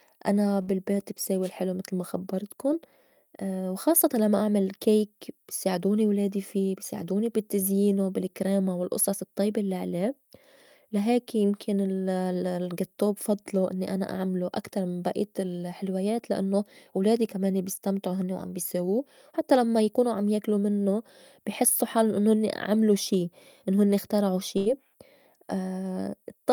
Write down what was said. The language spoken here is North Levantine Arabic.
أنا بالبيت بساوي الحلو متل ما خبّرتكُن وخاصّة لمّا أعمل cake بي ساعدوني ولادي في بي ساعدوني بالتّزينه بالكريما والأصص الطّيبة الّي علي لا هيك يمكن ال- ال- الغاتّو بفضلو إنّي أنا أعملوا أكتر من بئيّة الحلويات لأنّه ولادي كمان بيستمتعو هنّي وعم بي ساو حتّى لمّا يكونوا عم ياكلو منّو بي حسّو حالُن إنّو هنّي عملوا شي، إنُّو هنّي اخترعوه شي. الطّبئ